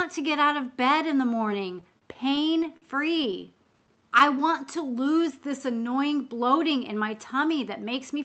to get out of bed in the morning pain free. I want to lose this annoying bloating in my tummy that makes me